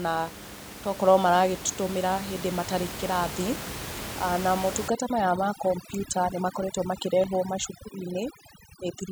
tokorwo maragĩtũmĩra hĩndĩ matarĩ kĩrathi, na motungata maya ma kompuita nĩ makoretwo makĩrehwo macukuru-inĩ nĩ